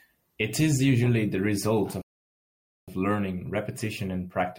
It is usually the result of learning, repetition, and